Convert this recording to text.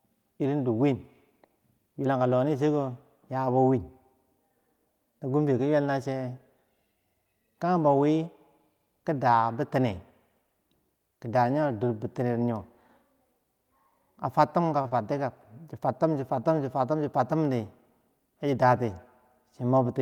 bilinimbo gwam yulanka lonichiko yabo win, nagum fiya ki yuwel na chiye kanyenbo wi, ki, da bi tine shi fiatum chifat di uni dati chi morti